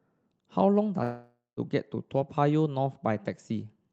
how long does to get to Toa Payoh North by taxi